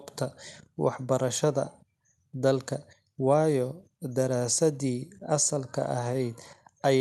goobta waxbarashada dalka, waayo daraasaddii asalka ahayd